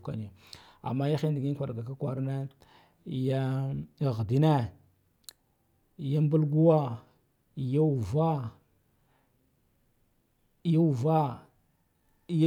kaneh, amman yahin digin kwrugaka wurna ga ya nghadda ya bulkuwa ya uva ya